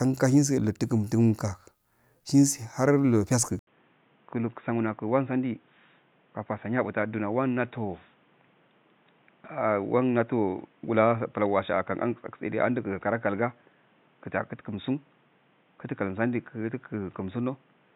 kan kashinsu luktukum kumka sinisi har lu piyasku kuluk sandi wan sandi apasaniya gotugona wanniato wan nato wala bula ashaka karaklga kita kutumsun kutuka zandiki kutuku sunno